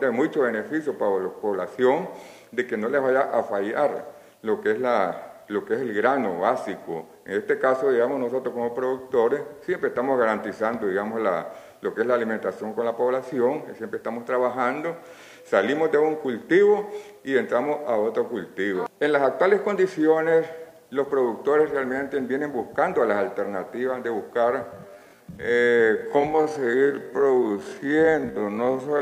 de mucho beneficio para la población, de que no les vaya a fallar lo que es la, lo que es el grano básico. En este caso, digamos, nosotros como productores siempre estamos garantizando, digamos, la, lo que es la alimentación con la población, siempre estamos trabajando, salimos de un cultivo y entramos a otro cultivo. En las actuales condiciones, los productores realmente vienen buscando las alternativas de buscar eh, cómo seguir produciendo, no